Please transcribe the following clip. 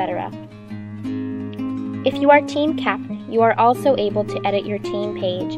etc. If you are team captain, you are also able to edit your team page